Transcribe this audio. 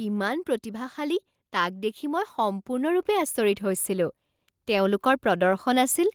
কিমান প্ৰতিভাশালী তাক দেখি মই সম্পূৰ্ণৰূপে আচৰিত হৈছিলো। তেওঁলোকৰ প্ৰদৰ্শন আছিল